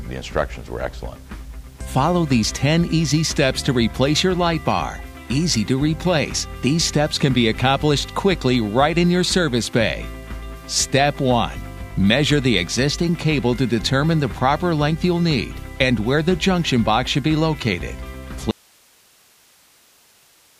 the instructions were excellent. Follow these 10 easy steps to replace your light bar. Easy to replace. These steps can be accomplished quickly right in your service bay. Step 1. Measure the existing cable to determine the proper length you'll need and where the junction box should be located please